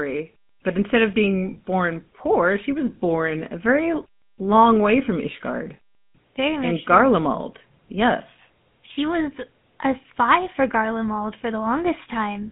But instead of being born poor, she was born a very long way from Ishgard. Very much. Garlemald. Yes. She was a spy for Garlemald for the longest time.